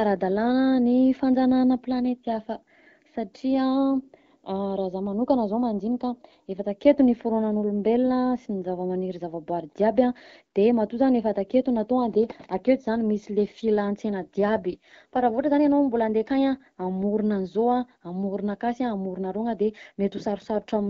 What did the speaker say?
ara-dalana ny fanjanahana planety hafa, satria raha zah magnokana zao mandinika, efa taketo niforonan'olombelona, sy ny zavamaniry zavaboary jiaby a, de matoa zany efa taketo natao de aketo zany misy le filansela jiaby e fa raha vao ohatra zany anao mbola andeha ankany a hamorogna agnzao a, hamorogna makasy a, hamorogna arogna de mety ho sarosarotra